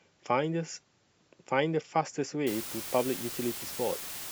Find The fastest Way to Public Utilities Board